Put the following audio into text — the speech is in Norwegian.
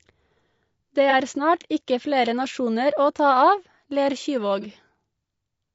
- Det er snart ikke flere nasjoner å ta av , ler Kyvåg.